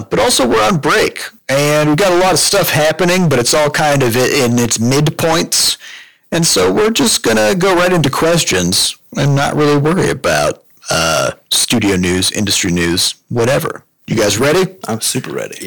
but also we're on break and we got a lot of stuff happening, but it's all kind of in its midpoints. And so we're just gonna go right into questions and not really worry about uh, studio news, industry news, whatever. You guys ready? I'm super ready.